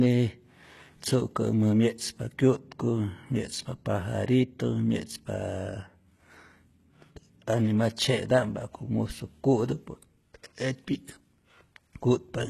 tzu'kä'mä mye'tzpa kyu'tku, mye'tzpa pajarito, mye'tzpa animal tzye'ta'mpä ja'ku musu ku'tä, por que jetpi'k ku'tpa